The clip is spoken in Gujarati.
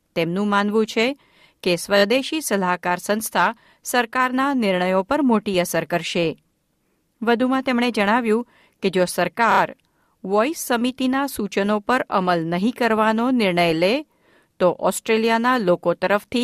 તેમનું માનવું છે કે સ્વદેશી સલાહકાર સંસ્થા સરકારના નિર્ણયો પર મોટી અસર કરશે વધુમાં તેમણે જણાવ્યું કે જો સરકાર વોઇસ સમિતિના સૂચનો પર અમલ નહીં કરવાનો નિર્ણય લે તો ઓસ્ટ્રેલિયાના લોકો તરફથી